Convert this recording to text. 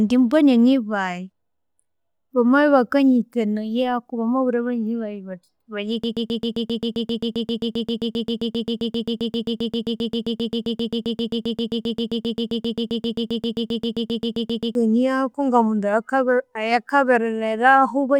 indi mbanyonyi bayi bamabakanyikanayaku bamabwira banyonyi bayi ambu banyikanayeku, nyikaniaku ngomundu ayaka ayakaberererahu